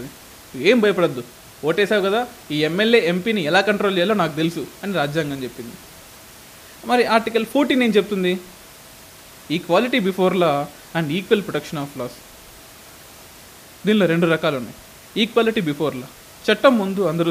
అది ఏం భయపడద్దు ఓటేసావు కదా ఈ ఎమ్మెల్యే ఎంపీని ఎలా కంట్రోల్ చేయాలో నాకు తెలుసు అని రాజ్యాంగం చెప్పింది మరి ఆర్టికల్ ఫోర్టీన్ ఏం చెప్తుంది equality before law and equal protection of laws దీనిలో రెండు రకాలు ఉన్నాయి ఈక్వాలిటీ బిఫోర్ లా చట్టం ముందు అందరూ